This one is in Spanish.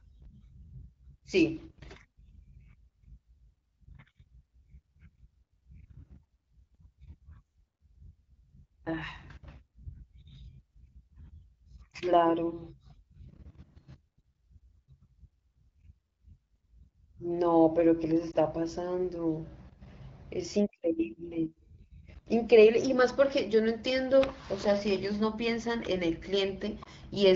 sí. Claro. No, pero ¿qué les está pasando? Es increíble. Increíble, y más porque yo no entiendo, o sea, si ellos no piensan en el cliente y